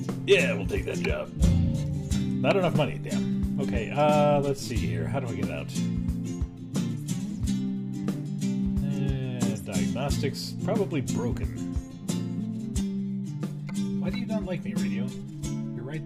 Yeah, we'll take that job. Not enough money, damn. Okay, uh, let's see here. How do I get out? Uh, diagnostics, probably broken. Why do you not like me, radio? You're right